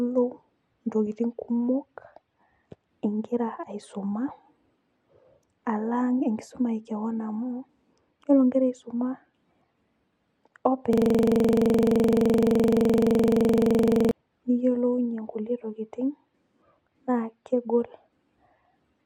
ntokitin kumok ingira aisuma alang enkisuma ekewon amu yiolo nkera isuma openy niyiolounyie kulie tokitin naa kegol